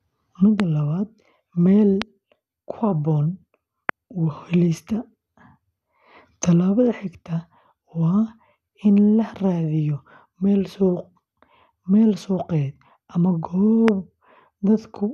Meel ku habboon u helista: Tallaabada xigta waa in la raadiyo meel suuqeed ama goob dadku